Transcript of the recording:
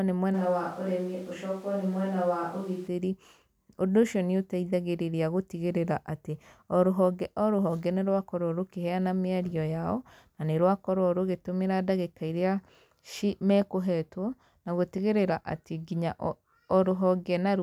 nĩ mwena wa ũrĩmi, ũcokwo nĩ mwena wa ũgitĩri. Ũndũ ũcio nĩ ũteithagĩrĩria gũtigĩrĩra atĩ, o rũhonge o rũhonge nĩ rwakorwo rũkĩheana mĩario yao, na nĩ rwakorwo rũgĩtũmĩra ndagĩka irĩa mekũhetwo, na gũtigĩrĩra atĩ nginya o rũhonge naruo,